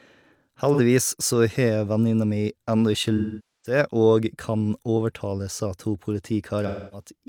Heldigvis så har venninna mi enda ikke seg, og kan overtale disse to politikarene